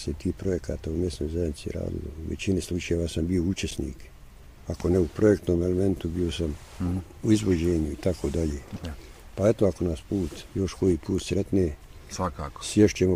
se ti projekata u mjestnoj zajednici radilo. U većini slučajeva sam bio učesnik. Ako ne u projektnom elementu, bio sam mhm. u izvođenju i tako dalje. Pa eto, ako nas put, još koji put sretne, Svakako. sješćemo,